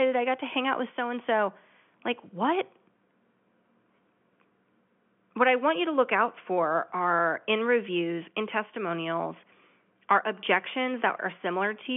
I got to hang out with so and so? Like, what? What I want you to look out for are in reviews, in testimonials, are objections that are similar to